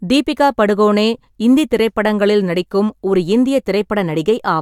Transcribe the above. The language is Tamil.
தீபிகா படுகோனே இந்தித் திரைப்படங்களில் நடிக்கும் ஒரு இந்தியத் திரைப்பட நடிகை